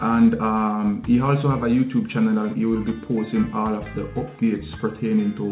and um, he also have a YouTube channel and he will be posting all of the updates pertaining to